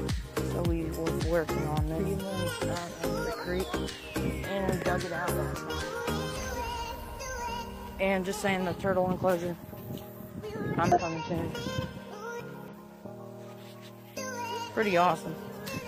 So we were working on tree the creek, and we dug it out last night. And just saying the turtle enclosure I'm coming soon. Pretty awesome.